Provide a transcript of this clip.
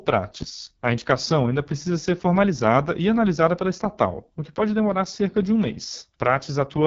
Prates. A indicação decisão ainda precisa ser formalizada e analisada pela estatal, o que pode demorar cerca de um mês. Prates atua